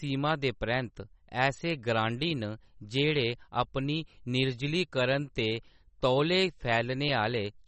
सीमा दे परैंत्त, ऐसे ग्रांडी न जेह्‌‌ड़े अपने निर्जलीकरण ते तौले फैलने आह्‌‌‌ले